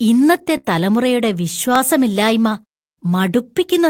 ഇന്നത്തെ തലമുറയുടെ വിശ്വാസമില്ലായ്മ മടുപ്പിക്കുന്നതാണ്.